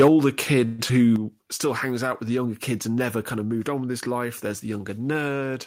older kid who still hangs out with the younger kids and never kind of moved on with his life. There's the younger nerd.